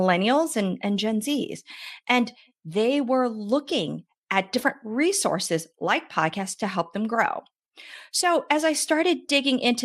millennials and, and Gen Zs. And they were looking at different resources like podcasts to help them grow. So, as I started digging into